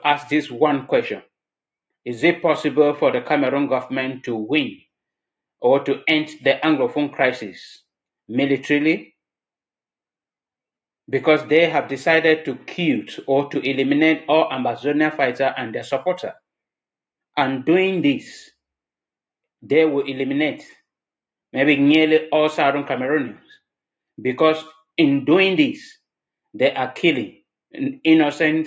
ask this one question Is it possible for the Cameroon government to win or to end the Anglophone crisis militarily because they have decided to kill or to eliminate all Ambazonian fighter and their supporter. And doing this, they will eliminate maybe nearly all Southern Cameroonians because in doing this, they are killing innocent